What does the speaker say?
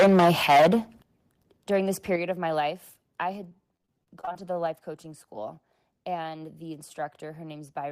in my head during this period of my life. I had gone to the life coaching school and the instructor, her name's Byron